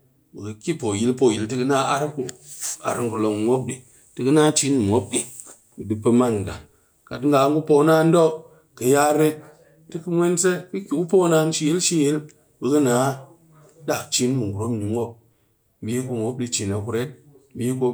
sosai kat nga ngu poo naan nde kɨ ya reret te mwense ki ke ku poon naan shi yil shi yil be naa dak cin mɨ ngurum ni mop bi ku mop di cin a kuret ko